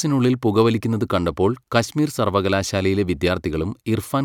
പുകവലിക്കുന്നത് കണ്ടപ്പോൾ കശ്മീർ സർവകലാശാലയിലെ വിദ്യാർത്ഥികളും ഇർഫാൻ